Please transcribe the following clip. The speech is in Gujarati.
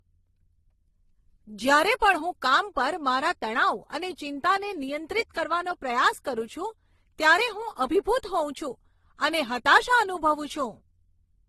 જ્યારે પણ હું કામ પર મારા તણાવ અને ચિંતાને નિયંત્રિત કરવાનો પ્રયાસ કરું છું ત્યારે હું અભિભૂત હોઉં છું અને હતાશા અનુભવું છું.